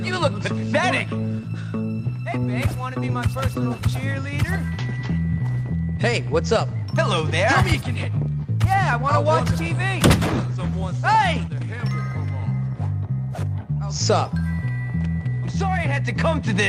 You look pathetic. Hey, babe, want to be my personal cheerleader? Hey, what's up? Hello there. Tell me you can hit. Yeah, I want to watch TV. Someone hey! Okay. Oh. Sup? I'm sorry it had to come to